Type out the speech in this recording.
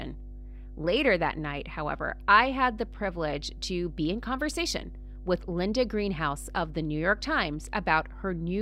Later that night, however, I had the privilege to be in conversation with Linda Greenhouse of the New York Times about her new